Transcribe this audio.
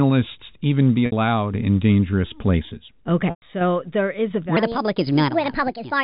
journalists even be allowed in dangerous places? Okay, so there is a value, where the public is not allowed. where the public is yeah. barred